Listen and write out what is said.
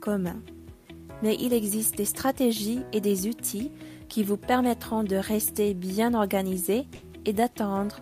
commun. Mais il existe des stratégies et des outils qui vous permettront de rester bien organisé et d'atteindre